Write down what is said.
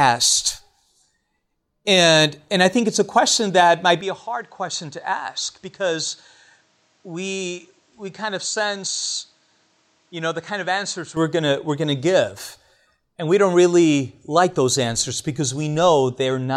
asked. And, and I think it's a question that might be a hard question to ask because we, we kind of sense, you know, the kind of answers we're gonna, we're gonna give. And we don't really like those answers because we know they're not